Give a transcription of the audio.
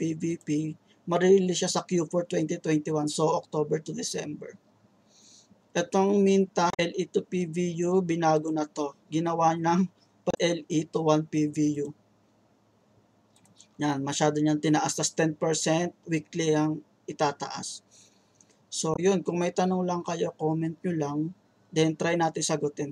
PvP, marirelease siya sa Q4 2021, so October to December. Itong meantime, LE to PVU, binago na to. Ginawa ng LE to 1 PVU. Yan, masyado niyang tinaas. Tapos 10% weekly ang itataas. So, yun. Kung may tanong lang kayo, comment nyo lang. Then, try natin sagutin